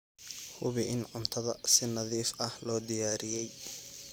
Hubi in cuntada si nadiif ah loo diyaariyey.